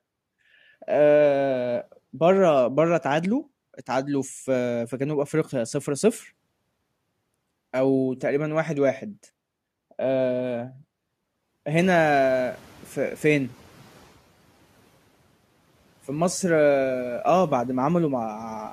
آآ، برّه برّه اتعادلوا، اتعادلوا في في جنوب أفريقيا 0-0 أو تقريبًا 1-1. آه هنا في فين في مصر اه آه، بعد ما عملوا مع